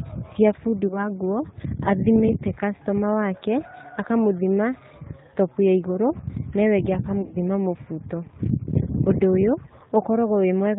cia bundi wa nguo athimĩte customer wake, akamũthima top ya igũrũ na ĩyo ĩngĩ akamũthima mũbuto. Ũndũ ũyũ ũkoragwo wĩ mwega